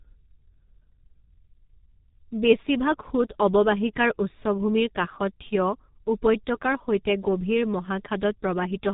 বেছিভাগ সোঁত অৱবাহিকাৰ উচ্চভূমিৰ কাষত থিয় উপত্যকাৰ সৈতে গভীৰ মহাখাদত প্ৰৱাহিত